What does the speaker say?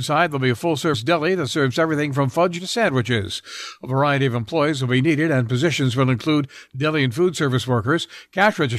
Inside, there'll be a full service deli that serves everything from fudge to sandwiches. A variety of employees will be needed, and positions will include deli and food service workers, cash register